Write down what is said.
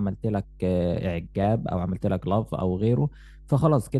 عملت لك آه، إعجاب أو عملت لك لاف أو غيره فخلاص كده